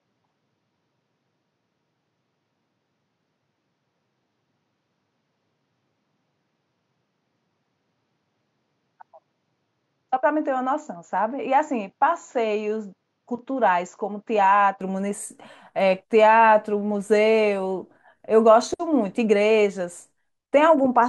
só para me ter uma noção, sabe? E assim, passeios culturais como teatro, munici... eh, teatro, museu, eu gosto muito, igrejas. Tem algum